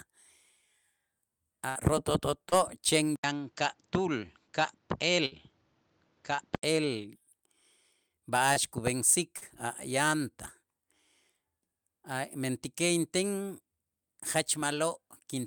a rot'ot'ot'o' chen yan ka'tuul, ka'p'eel, ka'p'eel b'a'ax kub'ensik a' llanta, a' mentäkej inten jach ma'lo'